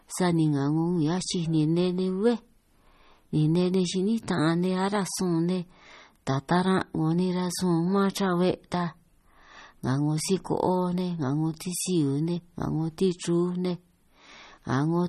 sani nga 'ngo ngwi achij ni nne nej bbé ni nne nej yi'nín ta'an nej aráj sun nej, ta taj taran' 'ngo nej rasun man ruhua be' ta, nga 'ngo si-ko'o nej nga 'ngo nga 'ngo si-siuu nej nga tiruj nej nga